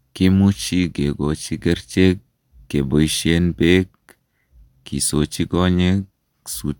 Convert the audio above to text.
kimuchi kigochi kerichek keboisien beek, kisoochi konyek,